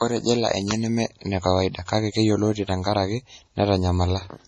Ore jela enye nemeenekawaida ,kake keyioloti tengaraki nitanyamala.